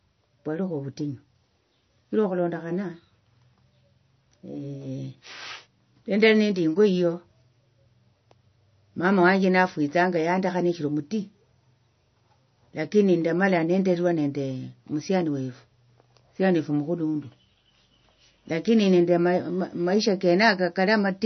vwalikho ovutinyu shichira okhulondokhana lundali nendi ingo iyo mama wanje nafwitsanga yandekha neshiri mutii lakini ndamala nenderwa nende omusiani wefu omusiani wefu omukhulundu lakini amaisha kenaka kali amatinyu